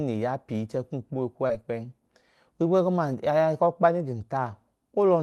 le ya pii chẹẹ kum kpo uweyi kwu uwa ikpẹyin. Ohigbu ẹgọma, aya ku ọkpa nẹ e je um ta a, o